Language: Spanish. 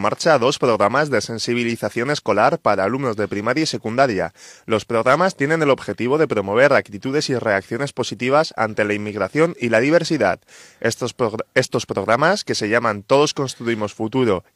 marcha dos programas de sensibilización escolar para alumnos de primaria y secundaria. Los programas tienen el objetivo de promover actitudes y reacciones positivas ante la inmigración y la diversidad. Estos, estos programas, que se llaman Todos Construimos Futuro